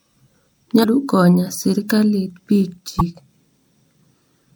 Nyalu konyaa sirikalit piik chiik.